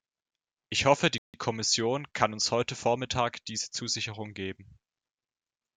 Ich hoffe, die Kommission kann uns heute vormittag diese Zusicherung geben.